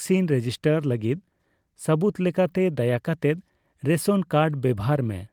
Vaccine register ᱞᱟᱹᱜᱤᱫ ᱥᱟᱹᱵᱩᱫ ᱞᱮᱠᱟᱛᱮ ᱫᱟᱭᱟ ᱠᱟᱛᱮᱫ ᱨᱮᱥᱚᱱ ᱠᱟᱨᱰᱲ ᱵᱮᱵᱚᱦᱟᱨ ᱢᱮ ᱾